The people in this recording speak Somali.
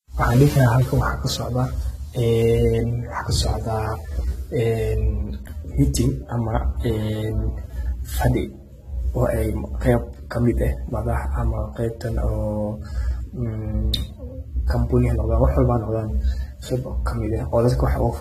Waxan dihi kara halkan waxa kasocda meeting ama fadi oo ay qeyb kamid eh madhax ama qeybtan oo kambuniyaha noqdan wax walbo hanoqdana qeyb kamiid eh oo dadka wax